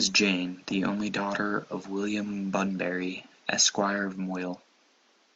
Jane, the only daughter of William Bunbury, Esquire of Moyle.